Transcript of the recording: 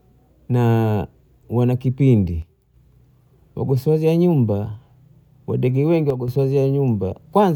na wana kipindi. Wagosoege nyumba, wadege wengi wagosoege nyumba, kwanza